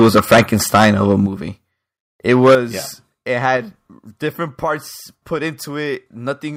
was a Frankenstein of a movie. It was. Yeah. It had different parts put into it. Nothing